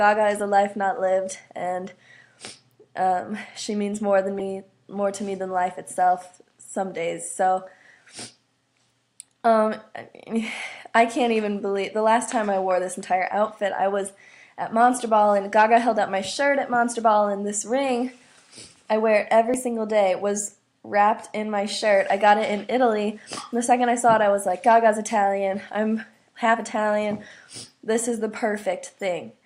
Gaga is a life not lived, and um, she means more than me, more to me than life itself. Some days, so um, I, can't even believe the last time I wore this entire outfit. I was at Monster Ball, and Gaga held out my shirt at Monster Ball, and this ring I wear it every single day. It was wrapped in my shirt. I got it in Italy. the second I saw it, I was like, Gaga's Italian. I'm half Italian. This is the perfect thing